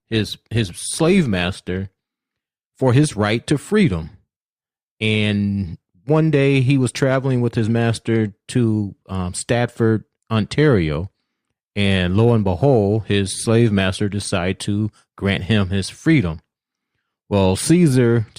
his, his slave master for his right to freedom. And one day he was traveling with his master to um, Stratford, Ontario. And lo and behold, his slave master decided to grant him his freedom. Well, Caesar